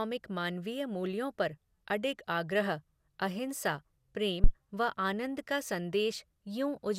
मानवीय मूल्यों पर, अडिग आग्रह, अहिंसा, प्रेम, व आनन्द का संदेश, यूं